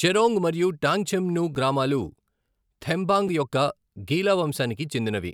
చెరోంగ్ మరియు టాంగ్చెన్ము గ్రామాలు థెంబాంగ్ యొక్క గీలా వంశానికి చెందినవి.